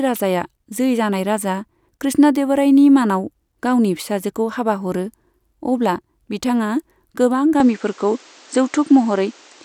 राजाया जै जानाय राजा कृष्णदेवरायनि मानाव गावनि फिसाजोखौ हाबा हरो, अब्ला बिथाङा गोबां गामिफोरखौ जौथुक महरै